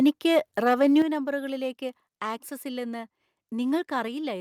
എനിക്ക് റവന്യൂ നമ്പറുകളിലേക്ക് ആക്സസ് ഇല്ലെന്നു നിങ്ങൾക്കറിയില്ലായിരുന്നോ?